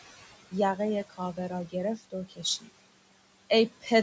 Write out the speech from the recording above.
یقه کاوه را گرفت و کشید. ای پدر